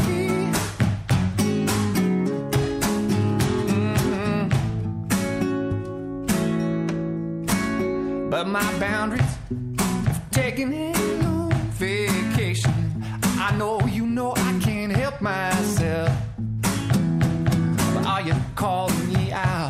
But my boundaries have taken a long vacation. I know you know I can't help myself. But are you calling me out?